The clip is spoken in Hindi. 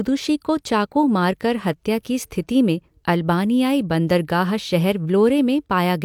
दुदुशी को चाकू मारकर हत्या की स्तिथि में अल्बानियाई बंदरगाह शहर व्लोरे में पाया